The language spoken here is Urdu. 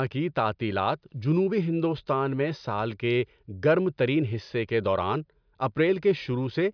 کی تعطیلات جنوبی ہندوستان میں سال کے گرم ترین حصے کے دوران اپریل کے شروع سے